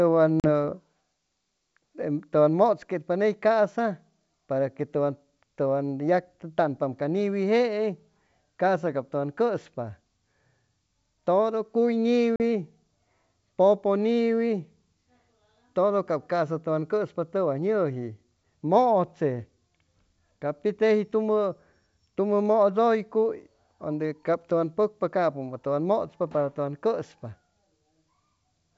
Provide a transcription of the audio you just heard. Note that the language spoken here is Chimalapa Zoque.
tuwan mutsquetpa ney casa para que cuspa tudu cuy niwi pupu niwi tudu cab casa tuwan cuspa tuwan yuji mutse capi teji tumu muduycuy unde cab tuwan pucpa capu tuwan mutspa para que tuwan cuspa